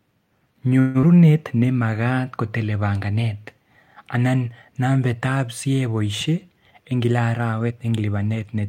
Nyorunet nemagat kotele banganet, anan nambetab c heboishe eng kila arawet eng lipanet